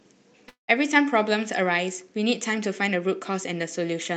every time problems arise we need time to find the root cause and the solution